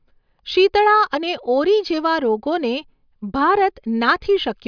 શીતળા અને ઓરી જેવા રોગોને ભારત નાથી શક્યું